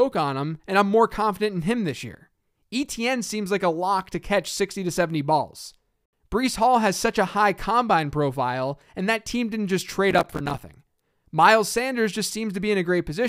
on him, and I'm more confident in him this year. ETN seems like a lock to catch 60 to 70 balls. Breece Hall has such a high combine profile, and that team didn't just trade up for nothing. Miles Sanders just seems to be in a great position